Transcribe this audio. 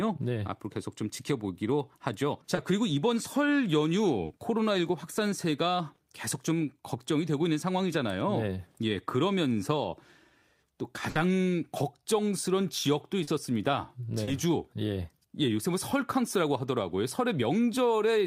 네. 앞으로 계속 좀 지켜보기로 하죠. 자 그리고 이번 설 연휴 코로나19 확산세가 계속 좀 걱정이 되고 있는 상황이잖아요. 네. 예 그러면서 또 가장 걱정스러운 지역도 있었습니다. 네. 제주. 예. 예, 요새 뭐 설캉스라고 하더라고요. 설의 명절에